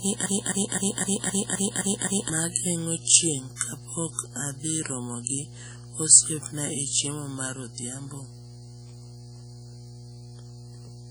ma geng’o chieng’ kapok adhi romo gi osiepna e chiemo mar odhiambo?